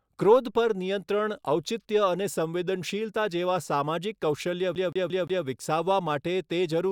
ક્રોધ પર નિયંત્રણ ઔચિત્ય અને સંવેદનશીલતા જેવા સામાજિક કૌશલ્ય વિકસાવવા માટે તે